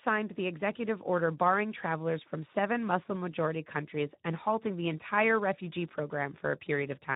signed the executive order barring travelers from seven Muslim majority countries and halting the entire refugee program for a period of